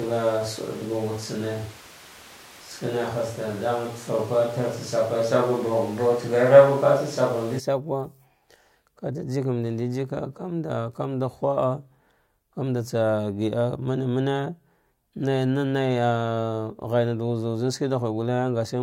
ɗadga wude tsame sakane hazste dama tafarkwa tartsa sakare sakwa buhatsa gari rugo katsa skum dari sako vamte jilekan nɗari jika vamanɗ ka aɗghri ah vamamolatsa giab mane man naina naiya ghaya da da wuzuɗa wurze sake ɗa ghucte gulte, ngashir